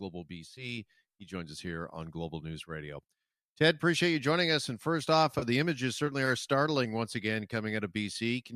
Global BC. He joins us here on Global News Radio. Ted, appreciate you joining us. And first off, uh, the images certainly are startling once again coming out of BC. Can